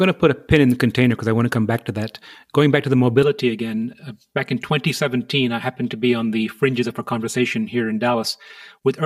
going to put a pin in the container because I want to come back to that. Going back to the mobility again, uh, back in 2017, I happened to be on the fringes of a conversation here in Dallas with